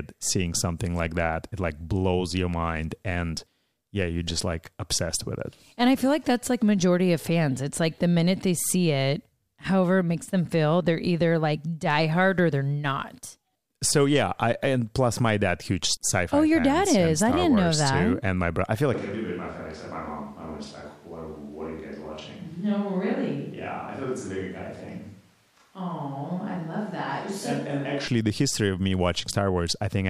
seeing something like that, it like blows your mind and yeah, you're just like obsessed with it. And I feel like that's like majority of fans. It's like the minute they see it, however it makes them feel. They're either like diehard or they're not. So yeah, I and plus my dad huge sci-fi. Oh, your dad is. I didn't Wars know that. Too, and my brother. I feel like everybody in my family except my mom. My mom is like, "What? What are you guys watching?" No, really. Yeah, I feel like it's a very guy thing. Oh, I love that. So- and and actually, the history of me watching Star Wars, I think